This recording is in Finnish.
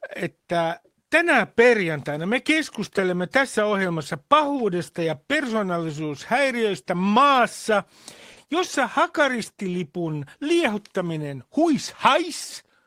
että tänä perjantaina me keskustelemme tässä ohjelmassa pahuudesta ja persoonallisuushäiriöistä maassa, jossa hakaristilipun liehuttaminen huis hais